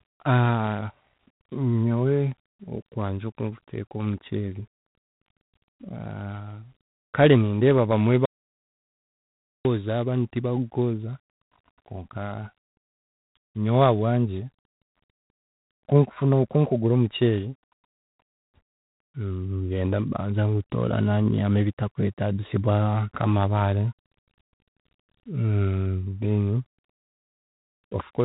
nyowe okwangye okunkuteeka omuceeri kare nindeeba bamwe bagwozya abandi tibagoza konka nyowe ahabwangye kunkufuna kunkugura omuceeri, ngyenda mbanza ngutoorana nyihamu ebitakwetaagisibwa nk'amabare then ofcourse